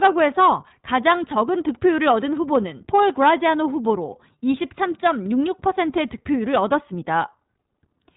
거구에서 가장 적은 득표율을 얻은 후보는 폴 그라지아노 후보로 23.66%의 득표율을 얻었습니다.